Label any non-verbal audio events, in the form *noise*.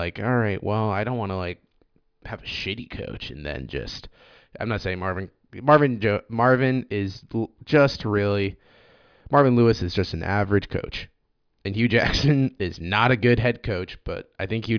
like, all right, well, I don't want to like have a shitty coach and then just. I'm not saying Marvin Marvin jo- Marvin is just really Marvin Lewis is just an average coach, and Hue *laughs* Jackson is not a good head coach, but I think he'd